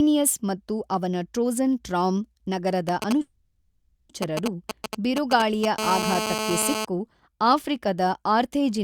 heinous ಮತ್ತು ಅವನ Trojan ಟ್ರಾಮ್ ನಗರದ ಅನುಚರರು ಬಿರುಗಾಳಿಯ ಆಘಾತಕ್ಕೆ ಸಿಕ್ಕು ಆಫ್ರಿಕದ ಆರ್ಥೇಜಿನ